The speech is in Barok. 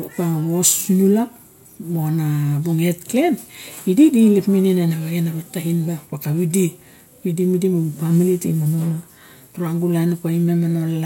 was sinilap kabu het xlan na wexen a wat tiwa di idi man family turuangu lain